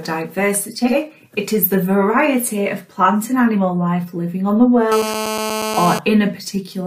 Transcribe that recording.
biodiversity? It is the variety of plant and animal life living on the world or in a particular